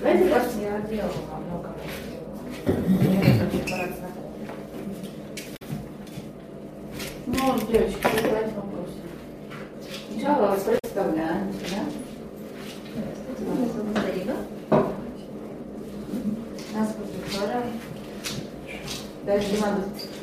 Знаете, просто я делала много раз. Ну, девочки, давайте вам Сначала представляем, да? Нас Гульфара. Дальше надо